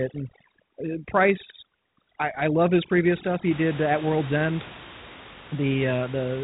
it. And uh, Price, I, I, love his previous stuff. He did at World's End, the uh, the